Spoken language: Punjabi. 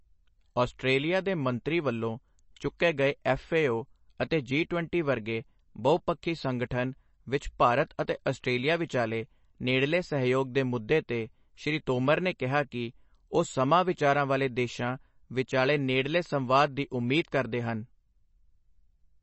ਆਸਟ੍ਰੇਲੀਆ ਦੇ ਮੰਤਰੀ ਵੱਲੋਂ ਚੁੱਕੇ ਗਏ ਐਫਏਓ ਅਤੇ ਜੀ ਵੀਹ ਵਰਗੇ ਬਹੁਪੱਖੀ ਸੰਗਠਨ ਵਿਚ ਭਾਰਤ ਅਤੇ ਆਸਟ੍ਰੇਲੀਆ ਵਿਚਾਲੇ ਨੇੜਲੇ ਸਹਿਯੋਗ ਦੇ ਮੁੱਦੇ ਤੇ, ਸ੍ਰੀ ਤੋਮਰ ਨੇ ਕਿਹਾ ਕਿ ਉਹ ਸਮਾਂ ਵਿਚਾਰਾਂ ਵਾਲੇ ਦੇਸ਼ਾਂ ਵਿਚਾਲੇ ਨੇੜਲੇ ਸੰਵਾਦ ਦੀ ਉਮੀਦ ਕਰਦੇ ਹਨ।